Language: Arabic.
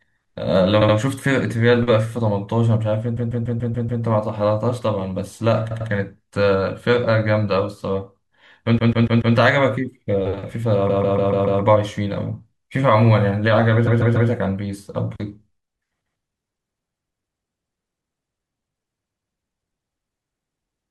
آه، لو شفت فرقة ريال بقى فيفا 18 مش عارف أنت ما حضرتهاش طبعا بس لأ كانت آه، فرقة جامدة أوي الصراحة وأنت عجبك إيه في آه، فيفا 24 أو فيفا عموما يعني ليه عجبتك عن بيس أو كده